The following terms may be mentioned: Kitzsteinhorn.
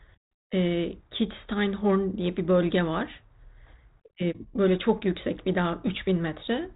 e, Kitzsteinhorn diye bir bölge var. E, böyle çok yüksek bir dağ 3000 metre.